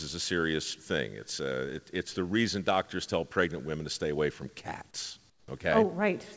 is a serious thing. It's uh, it, it's the reason doctors tell pregnant women to stay away from cats. Okay. Oh right.